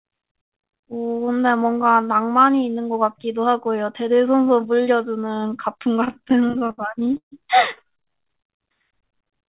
오, 근데 뭔가 낭만이 있는 것 같기도 하고요. 대대손손 물려주는 가품 같은 거라니?